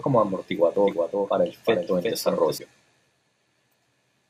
como amortiguador para el feto en desarrollo.